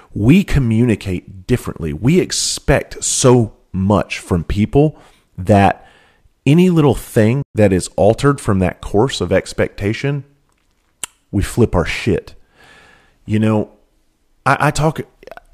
We communicate differently. We expect so much from people that any little thing that is altered from that course of expectation, we flip our shit. You know, I, I talk,